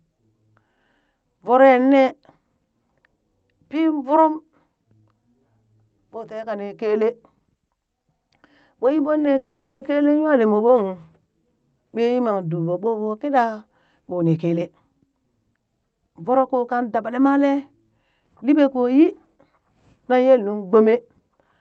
voroen nee pii vorom ɓoh teeka nee kelee ɓong yi ɓon nee kele nywa lem ɓoɓokung ɓiye yimman du ɓo, ɓooh wo kiɗa ɓoh nelee kelee voro kong kan daba malee liɓee koo yii nan yelee nuŋ gbomee